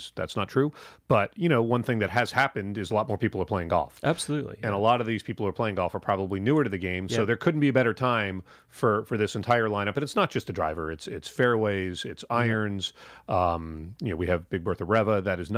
that's not true. But you know, one thing that has happened is a lot more people are playing golf. Absolutely, and yeah. a lot of these people who are playing golf are probably newer to the game, yeah. so there couldn't be a better time for for this entire lineup. And it's not just the driver; it's it's fairways, it's irons. Um, you know, we have Big Bertha Reva that is